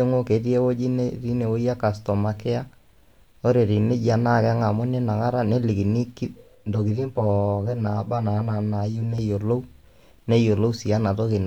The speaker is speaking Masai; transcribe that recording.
ejingu, ketii ewoji ne teniewoji e customer care wore etiu nejia naa kengamuni inakata, nelikini intokitin pookin naaba naa enaa inayieu neyiolou. Neyiolou sii ena toki